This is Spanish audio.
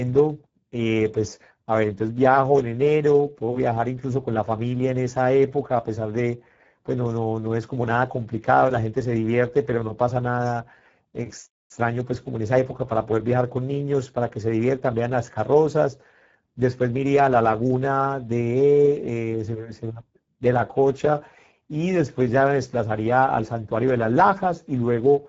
eh, pues, a ver, entonces viajo en enero, puedo viajar incluso con la familia en esa época, a pesar de, pues no, no, no es como nada complicado, la gente se divierte, pero no pasa nada extraño, pues como en esa época para poder viajar con niños, para que se diviertan, vean las carrozas. Después me iría a la laguna de, eh, se me- se me- de la Cocha y después ya me desplazaría al santuario de las Lajas y luego